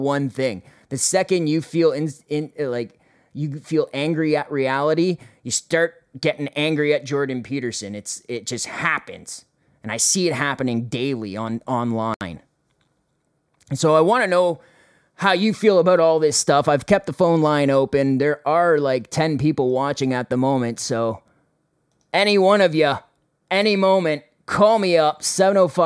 one thing the second you feel in, in like you feel angry at reality you start getting angry at Jordan Peterson it's it just happens and i see it happening daily on online so I want to know how you feel about all this stuff. I've kept the phone line open. There are like 10 people watching at the moment. So any one of you, any moment, call me up 705